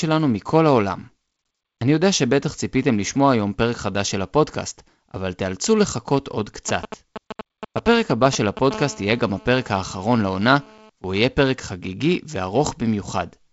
שלנו מכל העולם. אני יודע שבטח ציפיתם לשמוע היום פרק חדש של הפודקאסט, אבל תיאלצו לחכות עוד קצת. הפרק הבא של הפודקאסט יהיה גם הפרק האחרון לעונה, והוא יהיה פרק חגיגי וארוך במיוחד.